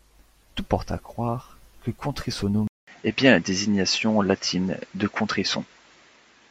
Tout porte à croire que Contrissonum est bien la désignation latine de Contrisson.